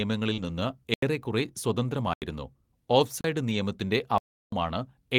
നിയമങ്ങളിൽ നിന്ന് ഏറെക്കുറെ സ്വതന്ത്രമായിരുന്നു, ഓഫ്‌സൈഡ് നിയമത്തിന്റെ അഭാവമാണ്